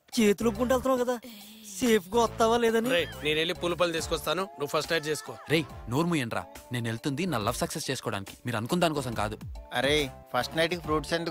చేతులు ఒప్పుకుంటూ వెళ్తున్నావు కదా సేఫ్ గా వస్తావా లేదని నేను వెళ్ళి పళ్ళు తీసుకొస్తాను నువ్వు ఫస్ట్ నైట్ చేసుకో రే నోరు మూయండ్రా నేను వెళ్తుంది నా లవ్ సక్సెస్ చేసుకోవడానికి మీరు అనుకున్న దానికోసం కాదు అరే ఫస్ట్ నైట్ కి ఫ్రూట్స్